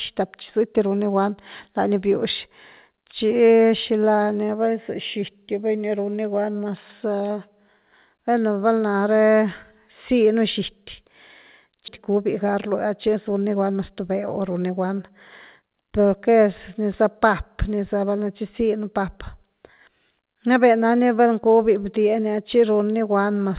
tap chi zety run ni guand lani biux, chi xila ni val za xity, veini run ni guan. mas, bueno, val’ nare zi un xity, chi xity cubi ga rlui ah tchi zun ni guand mas th bew run ni guand, lo que es nizá pap val’ na chizy nu pap, nave nabni val cuby bdieni ah chi run ni guan mas